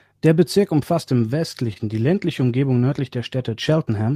Der Bezirk umfasst im Wesentlichen die ländliche Umgebung nördlich der Städte Cheltenham